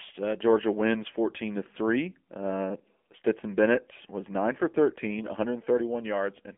Uh, Georgia wins 14 to 3. Uh, Stetson Bennett was 9 for 13, 131 yards, and